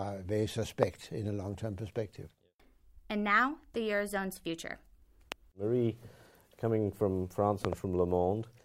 are very suspect in a long-term perspective. And now, the Eurozone's future. Marie, coming from France and from Le Monde,